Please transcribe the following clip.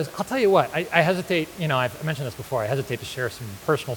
I'll tell you what, I, I, hesitate, you know, I've mentioned this before, I hesitate to share some personal